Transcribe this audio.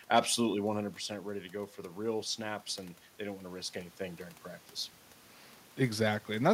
absolutely 100% ready to go for the real snaps, and they don't want to risk anything during practice. Exactly. And